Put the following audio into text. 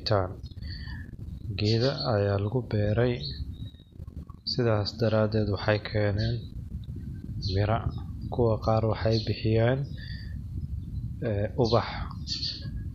beeritaan ,geeda ayaa lagi beeray sidaas daradeed waxeey keeneen mira ,kuwa qaar waxeey bixiyeen ee ubax .